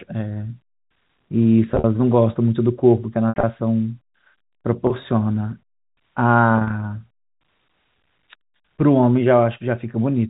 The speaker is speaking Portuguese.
é, e isso, elas não gostam muito do corpo que a natação proporciona. Para o homem, já eu acho que já fica bonito,